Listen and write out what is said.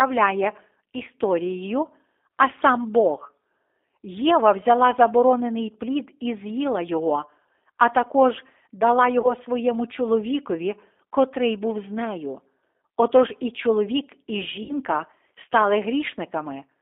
управляє історією, а сам Бог. Єва взяла заборонений плід і з'їла його, а також дала його своєму чоловікові, котрий був з нею. Отож і чоловік, і жінка стали грішниками.